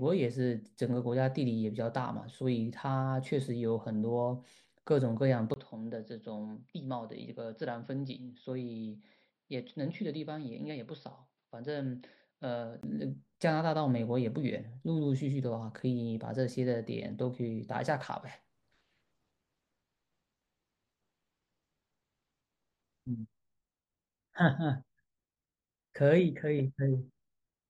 国也是整个国家地理也比较大嘛，所以它确实有很多各种各样不同的这种地貌的一个自然风景，所以也能去的地方也应该也不少。反正，呃，加拿大到美国也不远，陆陆续续的话，可以把这些的点都可以打一下卡呗。嗯，哈哈，可以，可以，可以。